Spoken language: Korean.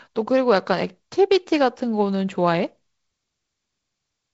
또 그리고 약간 액티비티 같은 거는 좋아해?